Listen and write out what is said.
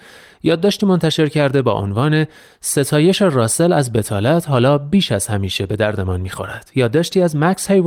یادداشتی منتشر کرده با عنوان ستایش راسل از بتالت حالا بیش از همیشه به دردمان میخورد یادداشتی از مکس